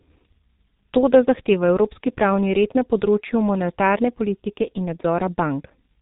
To da zahteva evropski pravni red na področju monetarne politike in nadzora bank.